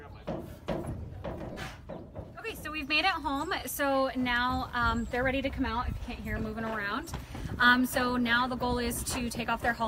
Okay, so we've made it home. So now um, they're ready to come out. If you can't hear them moving around. Um, so now the goal is to take off their